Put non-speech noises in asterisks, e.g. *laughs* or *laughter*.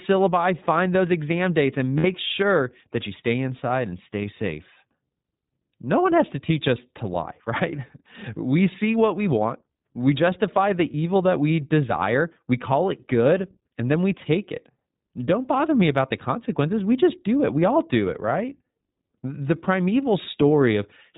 syllabi, find those exam dates, and make sure that you stay inside and stay safe. No one has to teach us to lie, *laughs* right? We see what we want, we justify the evil that we desire, we call it good, and then we take it. Don't bother me about the consequences. We just do it. We all do it, right? The primeval story of